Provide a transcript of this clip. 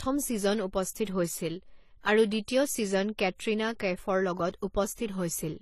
প্ৰথম চিজন উপস্থিত হৈছিল আৰু দ্বিতীয় চিজন কেটৰীনা কৈফৰ লগত উপস্থিত হৈছিল।